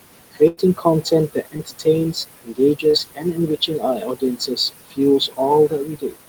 creating content that entertains engages and enriching our audiences fuels all that we do